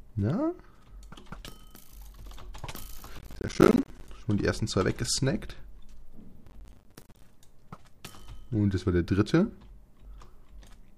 Na? Sehr schön. Schon die ersten zwei weggesnackt. Und das war der dritte.